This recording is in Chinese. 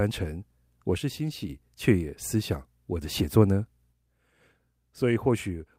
沉。我是欣喜，却也思想我的写作呢。所以或许我偶